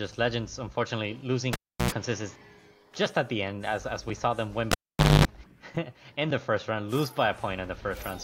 Just Legends, unfortunately, losing consistency just at the end as, as we saw them win in the first round, lose by a point in the first round.